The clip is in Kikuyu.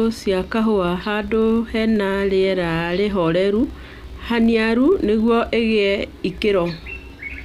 cia kahũa handũ hena rĩera rĩholelu, haniaru nĩguo ĩige ikĩro